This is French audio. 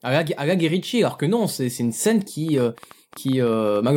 à la, alors que non c'est c'est une scène qui qui malheureusement